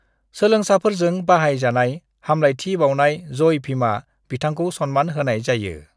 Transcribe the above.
सोलोंसाफोरजों बाहाय जानाय हामलायथि बावनाय जय भीमआ बिथांखौ सनमान होनाय जायो ।